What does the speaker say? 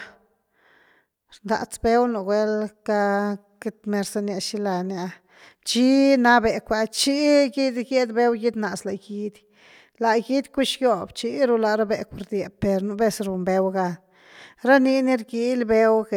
rndatz bew nú guel ca, queity, mer za nia xilá ni ah, tchii ná becw ah tchi gied, tchi gied bew ginaz la gidy, la gidy cuxgion chiru la ra becw rdie per nú vez run bew gan, ra nii ni rgil bew